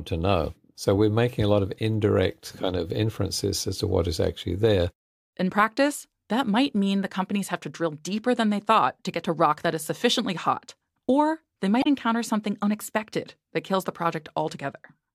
to know so we're making a lot of indirect kind of inferences as to what is actually there in practice that might mean the companies have to drill deeper than they thought to get to rock that is sufficiently hot or they might encounter something unexpected that kills the project altogether